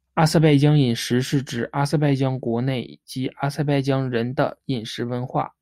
阿塞拜疆饮食是指阿塞拜疆国内及阿塞拜疆人的饮食文化。